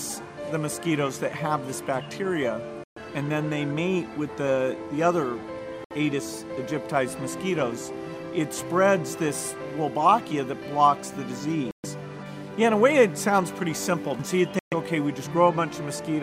the mosquitoes that have this bacteria and then they mate with the, the other Aedes aegypti's mosquitoes, it spreads this Wolbachia that blocks the disease. Yeah, in a way it sounds pretty simple. So you'd think, okay, we just grow a bunch of mosquitoes,